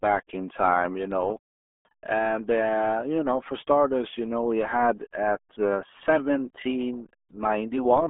back in time, you know? And, uh, you know, for starters, you know, we had at uh, 1791